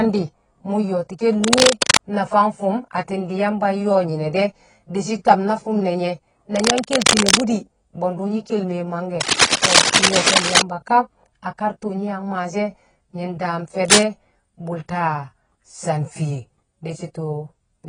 kwandi̱ mu yo̱o̱ti̱ke̱l nunge na fang fi̱m atti̱n di̱ yamba yo̱o̱ nyine̱ de̱ di̱shi̱ tam na fi̱m ne̱nye̱ na nyi̱yang kel shi̱ne̱ bu di̱ bwe̱ndu nyi̱ kelum e mangke̱ to nyi̱n yo̱o̱ke̱l yamba kab a kar tuu nyi̱ yang maashi̱ e̱ nyi̱ nakam fe̱de̱ bulta san fiye di̱shi̱ tu̱